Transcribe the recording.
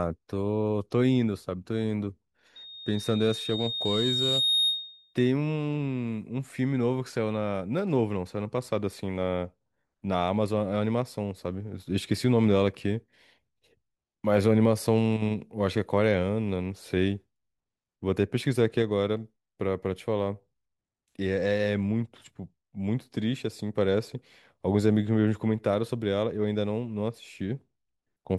tô, tô indo, sabe? Tô indo. Pensando em assistir alguma coisa. Tem um, um filme novo que saiu na. Não é novo, não, saiu ano passado, assim, na, na Amazon, é uma animação, sabe? Eu esqueci o nome dela aqui. Mas é uma animação, eu acho que é coreana, não sei. Vou até pesquisar aqui agora pra, pra te falar. E é, é é muito, tipo, muito triste, assim, parece. Alguns amigos meus comentaram sobre ela, eu ainda não, não assisti.